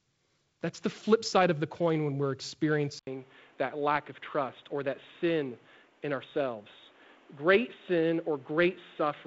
That's the flip side of the coin when we're experiencing that lack of trust or that sin in ourselves. Great sin or great suffering